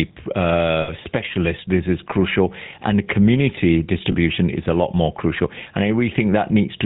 uh, specialists. This is crucial. And the community distribution allocation is a lot more crucial. And I really think that needs to